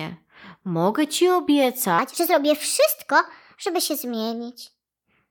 Mogę ci obiecać, że zrobię wszystko, żeby się zmienić.